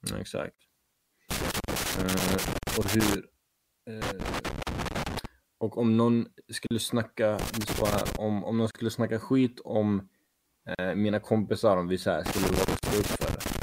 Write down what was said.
Mm, exakt. Uh, och hur... Uh, och om någon skulle snacka, det står här, om, om någon skulle snacka skit om uh, mina kompisar, om vi så här, skulle våga stå upp för det.